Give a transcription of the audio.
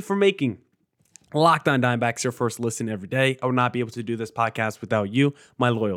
for making Locked on Diamondbacks, your first listen every day. I would not be able to do this podcast without you, my loyal